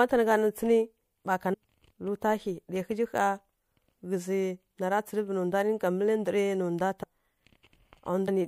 ta nǝ gha ɗa nǝ tsǝnǝ ɓa lǝutahyi ɗai ghǝzǝ ƙha ghǝzǝ nara tsǝrǝvǝ nǝ ndwa rǝ ka mǝlǝ ndǝrǝ nǝ ndwa a ndwi nǝ